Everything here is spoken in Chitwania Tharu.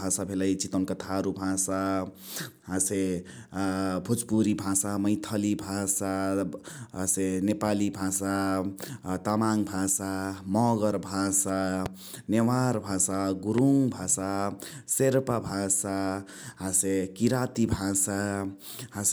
भासा भेलइ चितवन क थारु भासा । हसे भोजपुर भास, मैथली भासा, हसे नेपाली भासा, अ तामाङ भासा, मगर भासा, न्यूआर भासा, गुरुङ भासा । अ सेर्पा भासा हसे किराती भासा । हसे